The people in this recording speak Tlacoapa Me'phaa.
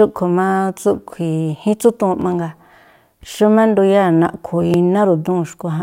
Xúꞌkhui̱ má tsúꞌkhui̱ i̱jín tsútuunꞌ mangaa, xúmá nduyáa̱ naꞌkhu̱ iná ru̱dúu̱n, xkui̱